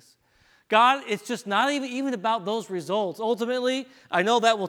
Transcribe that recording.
God, it's just not even, even about those results. Ultimately, I know that will